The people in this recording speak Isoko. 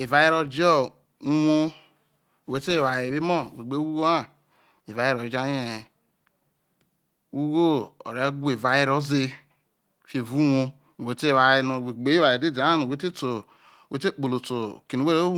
evawero jọ awou whetowo ayewoemo no whe gbe wo ugho ha evawero re jane he ugho ore wha evawero ze fiho evaouwou no whete wo aye no no whe gbe wo oye dede ha whete kpolo le oke no whe ro wo